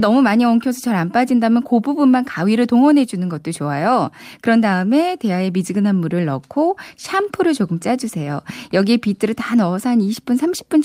너무 많이 엉켜서 잘 안 빠진다면 그 부분만 가위를 동원해 주는 것도 좋아요. 그런 다음에 대야에 미지근한 물을 넣고 샴푸를 조금 짜주세요. 여기에 빗들을 다 넣어서 한 20분, 30분